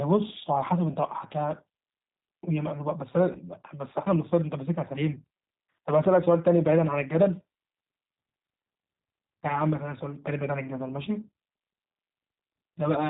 هي بص على حسب انت وقعتها وهي مقلوبة بس انا بس احنا بنفترض انت ماسكها سليم طب اسألك سؤال تاني بعيدا عن الجدل لا يا عم اسألك سؤال تاني بعيدا عن الجدل ماشي ده بقى